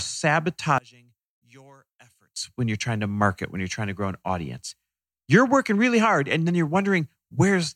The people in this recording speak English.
sabotaging your efforts when you're trying to market, when you're trying to grow an audience. You're working really hard and then you're wondering, where's